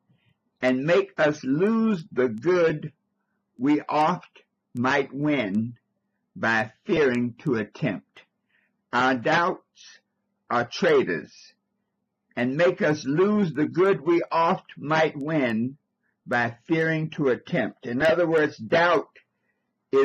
and make us lose the good we oft might win by fearing to attempt. Our doubts are traitors and make us lose the good we oft might win by fearing to attempt. In other words, doubt is